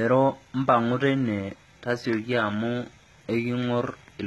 eero mpang'u teine tasioki amu ekingor